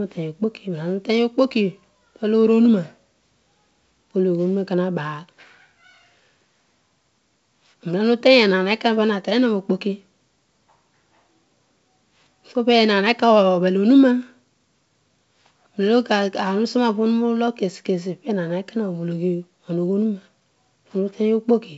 ibha ong ubeghe mavonuroa mogh kesi kesi penaan ekoha obhulughi onogho onuna ana uteny okpoki